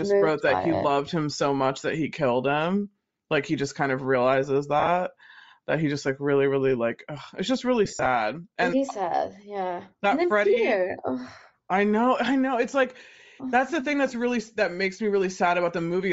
just wrote that he it. loved him so much that he killed him like he just kind of realizes that that he just like really really like ugh, it's just really sad and he sad yeah that Freddie I know I know it's like that's the thing that's really that makes me really sad about the movie